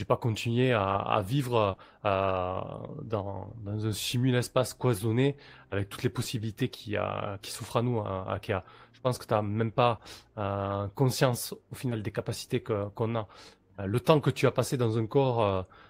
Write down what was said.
pas continuer à, vivre euh, dans, un simul espace coisonné avec toutes les possibilités qui, souffrent euh, qui s'offrent à nous, hein, à, Je pense que tu n'as même pas conscience au final des capacités qu'on a. Le temps que tu as passé dans un corps